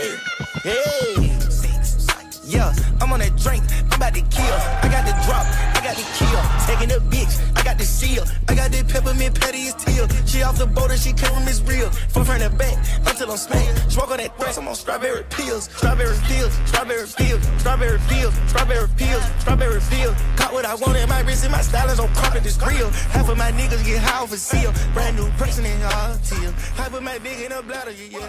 Yeah, I'm on that drink, I'm about to kill. I got the drop, I got the kill. Taking the bitch, I got the seal. I got the peppermint patty is teal. She off the boat and she from it's real. From front to back, until I'm smacked. Smoke on that thrust, I'm on strawberry pills. Strawberry peels. strawberry fields, strawberry fields, strawberry peels. strawberry fields. Caught what I wanted, my wrist and my stylings on carpet is real. Half of my niggas get high off a seal. Brand new person in all uh, I put my dick in a bladder, yeah, yeah.